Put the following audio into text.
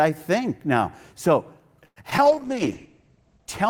I think now. So help me. Tell